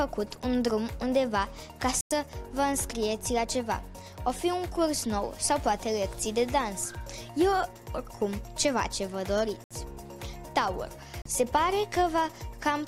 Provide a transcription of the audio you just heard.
făcut un drum undeva ca să vă înscrieți la ceva. O fi un curs nou sau poate lecții de dans. E oricum ceva ce vă doriți. Tower. se pare că vă cam